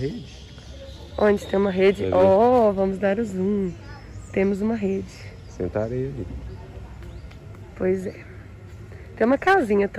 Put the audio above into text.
rede. Onde tem uma rede? Ó, oh, vamos dar o zoom. Temos uma rede. Sentarei ali. Pois é. Tem uma casinha